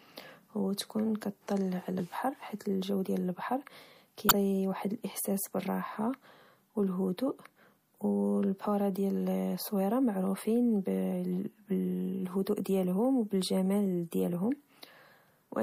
و تكون كطل على البحر، حيت الجو ديال البحر كعطي واحد الإحساس بالراحة و الوهدوء. والبحورة ديال الصويرة معروفين بالهدوء ديالهم و بالجمال ديالهم،